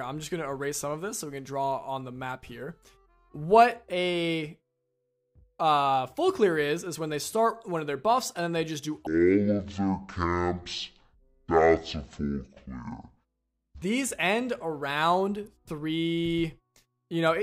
I'm just going to erase some of this so we can draw on the map here what a uh, full clear is, is when they start one of their buffs and then they just do all of their camps. That's a full clear. These end around three, you know, it,